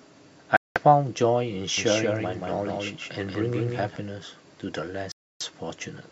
I found joy in sharing my knowledge and bringing happiness to the less fortunate